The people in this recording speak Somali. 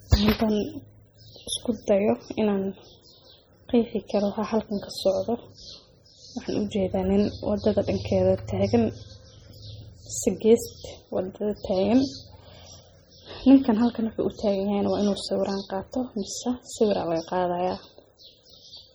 Markan iskudayo inan qexi karo waxa halkan kasocdo. Waxan ujeda oo wada dankeda tagan mise geska wadada tagan, ninkan wuxu wadada utagan yahay wa inu sawiran qato mise sawir aya lagaqadaya.